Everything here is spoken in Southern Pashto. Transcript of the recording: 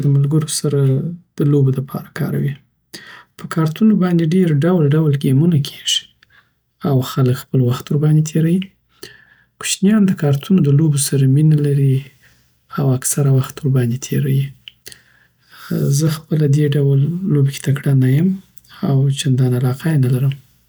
د ملګرو سره د لوبو د پاره کاروي. په کارتونو باندی ډیر ډول ډول ګیمونه ګیږی او خلک خپل وخت ورباندی تیروی کوشنیان د کارتونو دلوبوسره مینه لری او اکثره وخت ورباندی تیروی زه خپله دی ډول لوبو کی تکړه نه یم او چندان علاق یی نلرم